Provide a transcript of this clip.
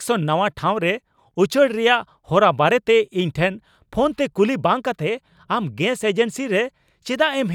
ᱱᱟᱶᱟ ᱴᱷᱟᱶ ᱨᱮ ᱩᱪᱟᱹᱲ ᱨᱮᱭᱟᱜ ᱦᱚᱨᱟ ᱵᱟᱨᱮᱛᱮ ᱤᱧ ᱴᱷᱮᱱ ᱯᱷᱳᱱ ᱛᱮ ᱠᱩᱞᱤ ᱵᱟᱝ ᱠᱟᱛᱮ ᱟᱢ ᱜᱮᱥ ᱮᱡᱮᱱᱥᱤ ᱨᱮ ᱪᱮᱫᱟᱜ ᱮᱢ